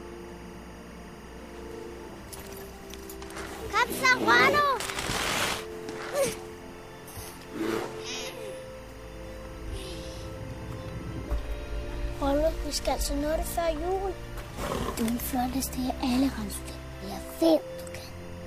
Kom så, Rollo. Rolle, vi skal altså nå det før jul. Du er den flotteste af alle, Rensdyr. Jeg ved, du kan.